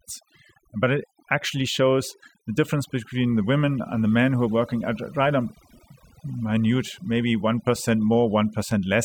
But it actually shows the difference between the women and the men who are working at right minute, maybe 1% more, 1% less